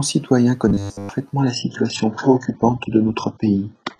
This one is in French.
concitoyens connaissent parfaitement la situation préoccupante de notre pays.